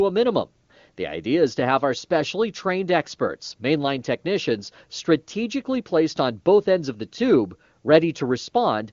a minimum. The idea is to have our specially trained experts, mainline technicians, strategically placed on both ends of the tube, ready to respond